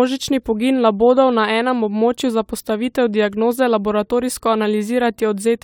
množični pogin labodov na enem območju za postavitev diagnoze laboratorijsko analizirati odvzete